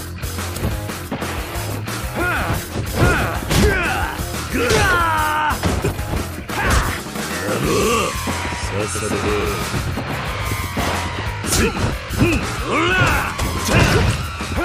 されて